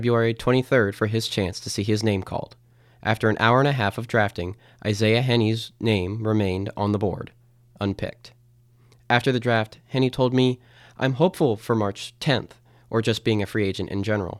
February 23rd for his chance to see his name called. After an hour and a half of drafting, Isaiah Hennie's name remained on the board unpicked. After the draft, Hennie told me, I'm hopeful for March 10th, or just being a free agent in general.